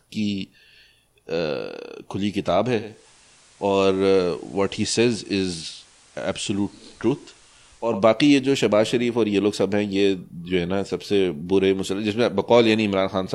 की आ, खुली किताब है और what he says is absolute truth और बाकी ये जो शहबाज शरीफ और ये लोग सब हैं ये जो है ना सबसे बुरे मसल जिसमें बकौल यानी इमरान खान